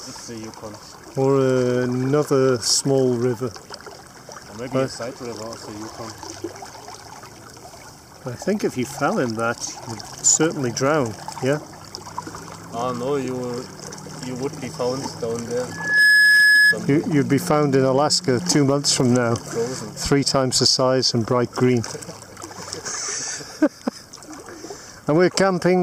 It's the Yukon. Or uh, another small river. Or maybe a side river of the Yukon. I think if you fell in that, you'd certainly drown, yeah? Oh no, you, you would be found down there. You, would be found in Alaska two months from now, Frozen. three times the size and bright green. and we're camping